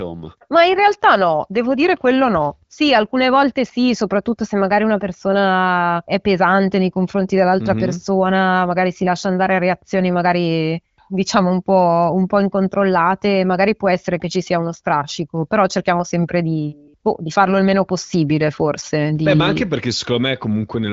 insomma ma in realtà no devo dire quello no sì alcune volte sì soprattutto se magari una persona è pesante nei confronti dell'altra mm-hmm. persona magari si lascia andare a reazioni magari diciamo un po', un po' incontrollate magari può essere che ci sia uno strascico però cerchiamo sempre di, boh, di farlo il meno possibile, forse. Di... Beh, ma anche perché secondo me comunque nella